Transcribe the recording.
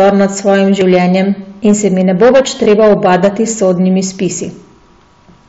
nad svojim življenjem in se mi ne bo več treba ubadati s sodnimi spisi.